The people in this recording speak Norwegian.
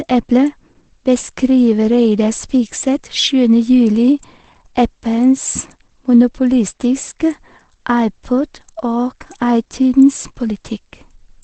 eple» beskriver Reidar Spigseth 7. juli Apples monopolistiske iPod- og iTunes-politikk.